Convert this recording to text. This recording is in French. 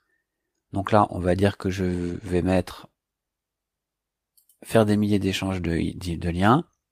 Donc là, on va dire que je vais mettre faire des milliers d'échanges de, de liens,